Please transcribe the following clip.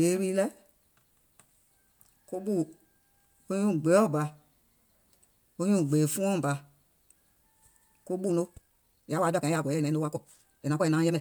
gbee wii lɛ̀, ko ɓù nyuùŋ gbeeɔ̀ bà, wo nyùùŋ gbèè fuɔɔ̀ŋ bà ko ɓùu noo. È yaà wa jɔ̀àkàiŋ è naiŋ noo wa kɔ̀ è nauŋ yɛmɛ̀,